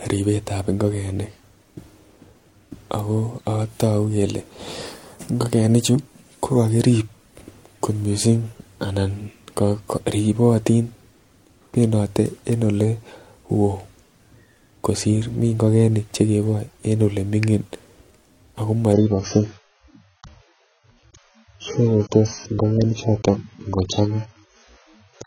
ribbet ab ngogenik, ago togu kelee ngogenik chu kogagirib kot mising anan ribotin bendote en ole woo kosiir mi ngogenik chegeboe en oleminging ako moriboske shorortos ngogenik choton ngochanga